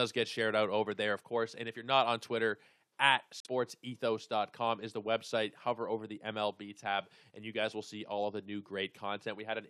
does get shared out over there, of course. And if you're not on Twitter at sportsethos.com is the website. Hover over the MLB tab, and you guys will see all of the new great content. We had an